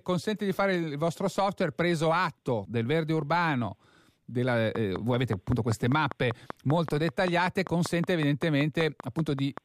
consente di fare il vostro software, preso atto del verde urbano, della, eh, voi avete appunto queste mappe molto dettagliate, consente evidentemente appunto di